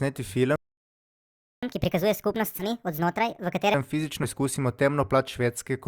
posneti film, ki prikazuje skupnost Sami od znotraj, v katerem fizično izkusimo temno plat švedske